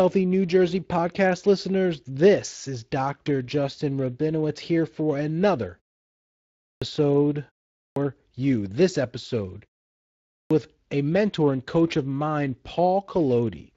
healthy, New Jersey podcast listeners. This is Dr. Justin Rabinowitz here for another episode for you. This episode with a mentor and coach of mine, Paul Colodi.